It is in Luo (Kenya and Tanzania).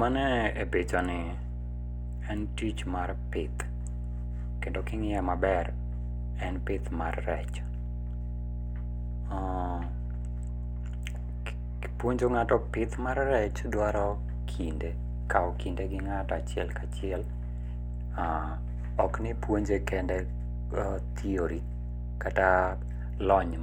mane e pichanie en tich mar pith, kendo king'iye maber en pith mar rech. Puonjo ng'ato pith mar rech dwaro kinde, kawo kinde gi ng'ato achiel ka chiel ok ni ipyonje kende theory kata lony